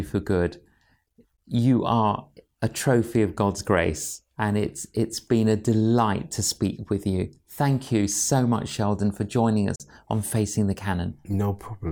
for good. You are a trophy of God's grace, and it's, it's been a delight to speak with you. Thank you so much, Sheldon, for joining us on Facing the Canon. No problem.